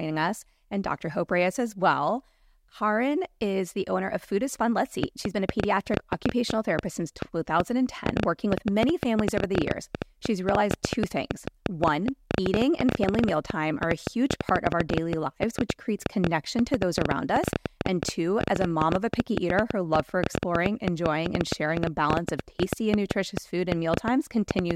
us and Dr. Hope Reyes as well. Karyn is the owner of Food is Fun Let's Eat. She's been a pediatric occupational therapist since 2010, working with many families over the years. She's realized two things. One, Eating and family mealtime are a huge part of our daily lives, which creates connection to those around us. And two, as a mom of a picky eater, her love for exploring, enjoying, and sharing a balance of tasty and nutritious food in mealtimes continues